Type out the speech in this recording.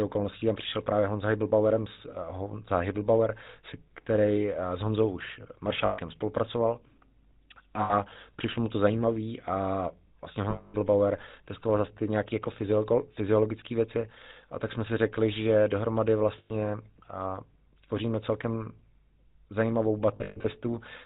okolností tam přišel právě Honza Hibelbauerem, s, eh, Honza Hibelbauer, se který eh, s Honzou už maršálkem spolupracoval a přišlo mu to zajímavý a vlastně Honza Hibelbauer testoval zase ty nějaké jako fyziologické věci a tak jsme si řekli, že dohromady vlastně a, tvoříme celkem zajímavou baterii testů,